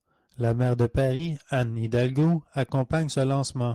la maire de Paris Anne Hidalgo accompagne ce lancement.